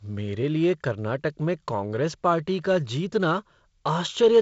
मेरे लिए कर्नाटक में कांग्रेस पार्टी का जीतना आश्चर्य